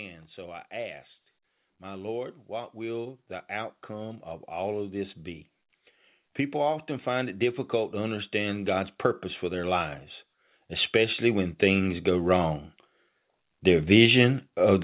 so I asked, My Lord, what will the outcome of all of this be? People often find it difficult to understand God's purpose for their lives especially when things go wrong. Their vision of